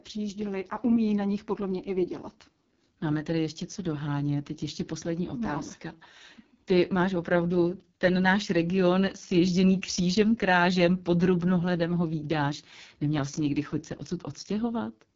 přijížděli a umí na nich podle mě i vydělat. Máme tady ještě co dohánět. Teď ještě poslední otázka. Máme. Ty máš opravdu ten náš region sježděný křížem krážem, podrobnohledem ho výdáš. Neměla jsi někdy chuť se odsud odstěhovat?